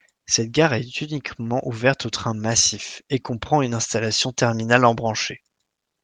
Cette gare est uniquement ouverte au train massif, et comprend une Installation terminale embranchée.